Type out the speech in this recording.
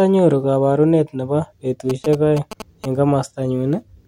anyoru koborunet nebo betusyek oeng' en komostonyun ii